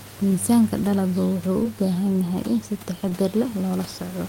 Miisaanka dalagga wuxuu u baahan yahay in si taxadar leh loola socdo.